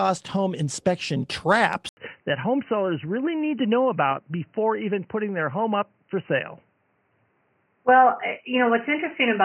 cost home inspection traps that home sellers really need to know about before even putting their home up for sale? Well, eh, you know, what's interesting about